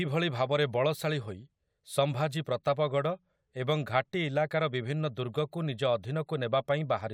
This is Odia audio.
ଏହିଭଳି ଭାବରେ ବଳଶାଳୀ ହୋଇ, ସମ୍ଭାଜୀ ପ୍ରତାପଗଡ଼ ଏବଂ ଘାଟୀ ଇଲାକାର ବିଭିନ୍ନ ଦୁର୍ଗକୁ ନିଜ ଅଧୀନକୁ ନେବା ପାଇଁ ବାହାରିଲେ